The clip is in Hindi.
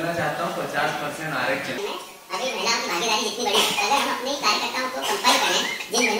करना चाहता हूँ पचास परसेंट आरक्षण में अभी मैं महिलाओं की भागीदारी जितनी बड़ी तो अगर हम अपने ही कार्यकर्ताओं को कंपाइल करें जिन बहनों